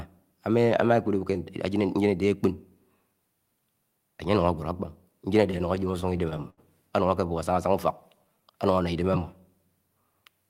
Ámákúd iwo ke éjeṉ áde akpọn, anýe anún awọrọ aḱpọn. Njén ade anun adem usung idem ammo anún akébọp asán akébọp asáná sáná ufo̱k anũn ãṉó idém ámmọ